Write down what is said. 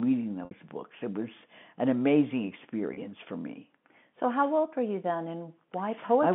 reading those books. It was an amazing experience for me. So how old were you then, and why poetry?